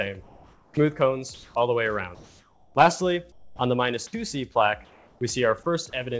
same. Smooth cones all the way around. Lastly, on the minus 2C plaque, we see our first evidence